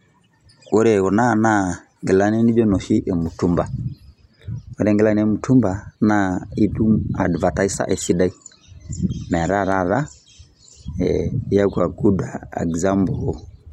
Ore kuna naa nkilani nijo noshi emutumba. Ore nkilani emutumba, naa itum advataisa esidai. Metaa taata, iyaku a good example,